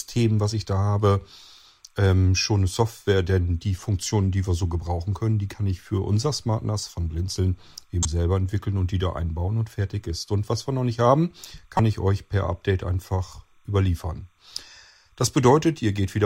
was ich da habe, ähm, schon eine Software, denn die Funktionen, die wir so gebrauchen können, die kann ich für unser Smart NAS von Blinzeln eben selber entwickeln und die da einbauen und fertig ist. Und was wir noch nicht haben, kann ich euch per Update einfach überliefern. Das bedeutet, ihr geht wieder